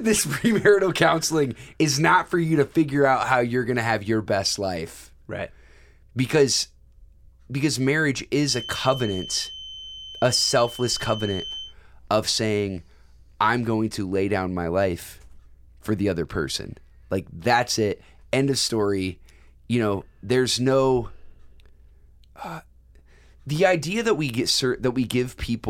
this premarital counseling is not for you to figure out how you're going to have your best life. Right because because marriage is a covenant, a selfless covenant of saying, I'm going to lay down my life for the other person. Like that's it. End of story. You know, there's no uh, the idea that we get ser- that we give people